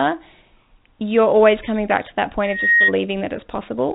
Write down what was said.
you're always coming back to that point of just believing that it's possible.